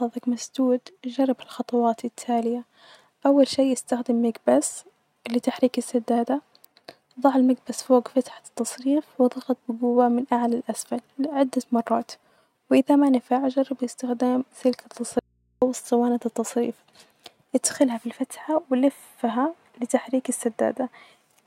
مسدود جرب الخطوات التالية، أول شئ إستخدم مكبس لتحريك السدادة، ضع المكبس فوج فتحة التصريف وظبط بجوة من أعلي لأسفل عدة مرات وإذا ما نفع جرب إستخدام سلك التصريف أ صوالة التصريف إذخلها في الفتحة ولفها لتحريك السدادة